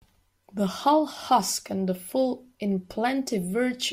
The hull husk and the full in plenty Virtue